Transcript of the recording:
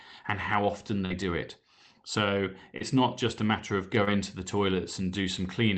and how often they do it. So it's not just a matter of go into the toilets and do some cleaning